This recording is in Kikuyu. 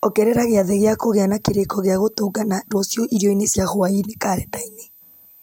ongerera gĩathĩ gĩa kũgĩa na kĩrĩko gĩa gũtũngana rũciũ irio-inĩ cia hwaĩ-inĩ karenda-inĩ